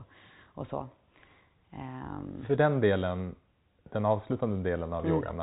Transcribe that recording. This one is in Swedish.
och så. Ehm. För den delen, den avslutande delen av mm. yogan,